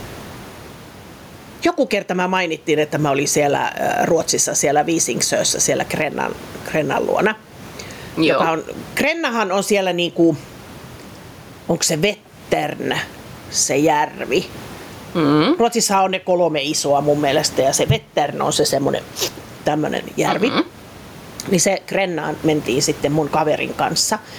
Joku kerta mä mainittiin, että mä olin siellä Ruotsissa, siellä Viisingsössä, siellä Krennan, Krennan luona. Joo. Joka on, Krennahan on siellä niinku, onko se Vettern, se järvi. Mm. Ruotsissa on ne kolme isoa mun mielestä, ja se Vettern on se semmoinen tämmöinen järvi. Mm-hmm. Niin se Krennaan mentiin sitten mun kaverin kanssa.